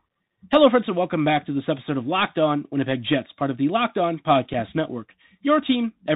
Hello, friends, and welcome back to this episode of Locked On Winnipeg Jets, part of the Locked On Podcast Network. Your team